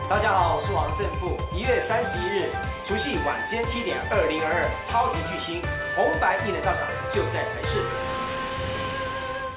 大家好，我是王正富。一月三十一日，除夕晚间七点，二零二二超级巨星红白艺人到场，就在台视。